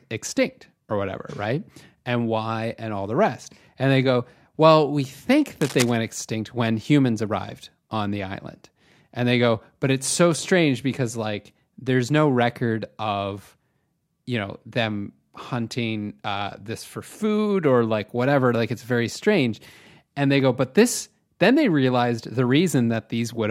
extinct or whatever, right? And why and all the rest. And they go, well, we think that they went extinct when humans arrived on the island. And they go, but it's so strange because like there's no record of, you know, them hunting uh, this for food or like whatever. Like it's very strange. And they go, but this, then they realized the reason that these would